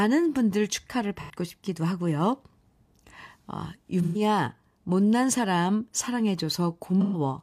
많은 분들 축하를 받고 싶기도 하고요. 어, 유미야, 못난 사람 사랑해줘서 고마워.